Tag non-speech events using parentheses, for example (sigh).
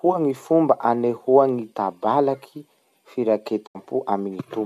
gny fomba anehoa gny tabalaky firaketam-po amin'ny (noise) tompony?